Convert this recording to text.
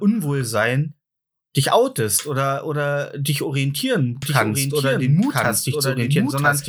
Unwohlsein dich outest oder, oder dich orientieren kannst oder den Mut hast, dich zu orientieren, sondern